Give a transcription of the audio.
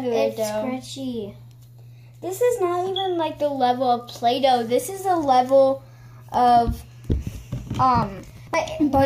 regular it's dough. It's scratchy. This is not even like the level of Play-Doh. This is the level of um but butter